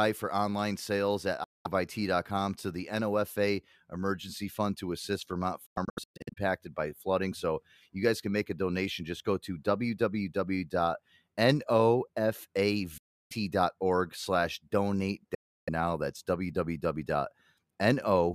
for online sales at aquavitea.com to the NOFA Emergency Fund to assist Vermont farmers and impacted by flooding. So you guys can make a donation. Just go to www.nofavt.org slash donate now. That's www.nofavt.org